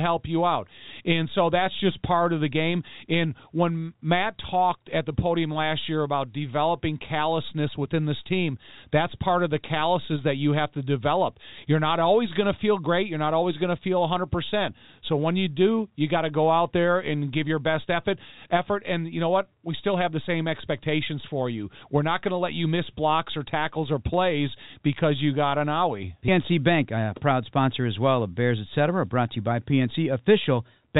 help you out. And so that's just part of the game. And when Matt talked at the podium last year about developing callousness within this team, that's part of the calluses that you have to develop. You're not always going to feel great. You're not always going to feel 100%. So when you do, you got got to go out there and give your best effort. Effort, and you know what? We still have the same expectations for you. We're not going to let you miss blocks or tackles or plays because you got an owie. PNC Bank, a proud sponsor as well of Bears Etc. Brought to you by PNC, official